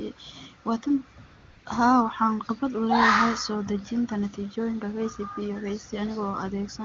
Waa u tan haa. Waxaan qabat la yahay soo dejinta natiijooyinka KCPE iyo KCSE adagoo adeegsanaya